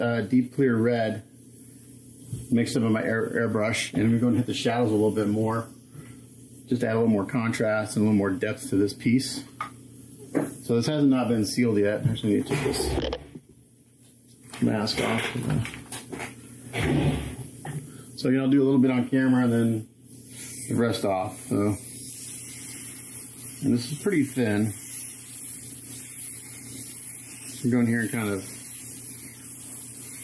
uh, Deep Clear Red mixed up in my air, airbrush, and I'm going to hit the shadows a little bit more just add a little more contrast and a little more depth to this piece. So this has not been sealed yet. Actually, I need to take this mask off. So again, I'll do a little bit on camera and then the rest off. So, and this is pretty thin. So go in here and kind of